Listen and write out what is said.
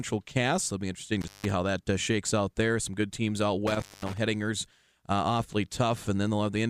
Central Cass. It'll be interesting how that uh, shakes out there. Some good teams out west. Headingers uh, awfully tough, and then they'll have the